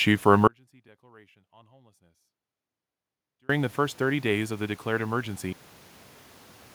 issued for emergency During the first 30 days of the declared emergency,